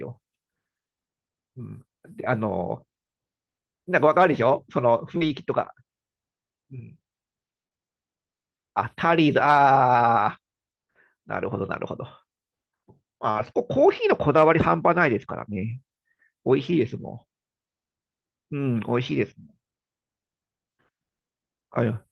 よ。うん。で、あの、なんかわかるでしょその雰囲気とか。うん。あ、タリーズ、ああ、なるほど、なるほど。ああそこコーヒーのこだわり半端ないですからね。美味しいですもん。うん、美味しいです。あ、は